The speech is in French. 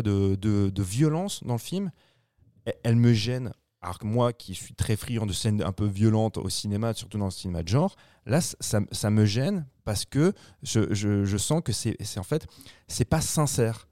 de, de, de violence dans le film, e-, elle me gêne alors que moi, qui suis très friand de scènes un peu violentes au cinéma, surtout dans le cinéma de genre, là, ça, me gêne parce que je, je sens que c'est en fait, c'est pas sincère